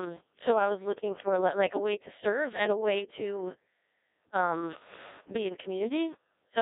so I was looking for like a way to serve and a way to um, be in community. So